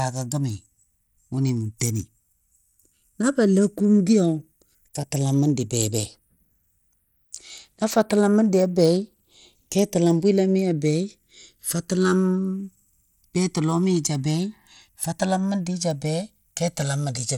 gəmi wʊnɨ mən teni. Na bala kumgɨyo fatəlam məndi be be, na fatəlam məndi a bei, ketəlam bwɨlami a bei. Fatəlam betəlɔmi ja bei, fatəlam məndi ja be, ketəlam məndi ja